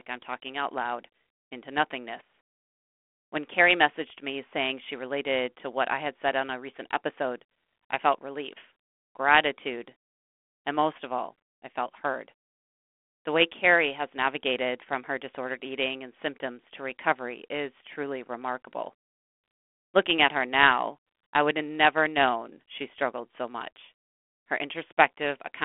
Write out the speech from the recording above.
like I'm talking out loud into nothingness. When Carrie messaged me saying she related to what I had said on a recent episode, I felt relief, gratitude, and most of all, I felt heard. The way Carrie has navigated from her disordered eating and symptoms to recovery is truly remarkable. Looking at her now, I would have never known she struggled so much. Her introspective account